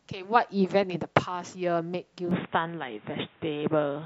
okay what event in the past year make you stun like vegetable